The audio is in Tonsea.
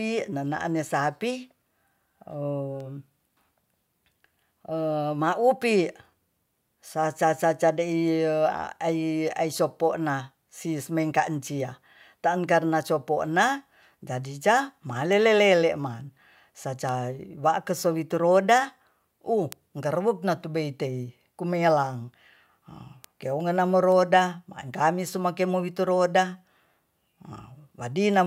nanaan ye sapi maupi ca-ca ca-ca aysopona sismekancia tan karna compona jadija malele-lele ma saca ma'kisewr wirituroda uh gerebuk na tu betey kumelang keu ngana mu roda akami sumakewirituroda wadina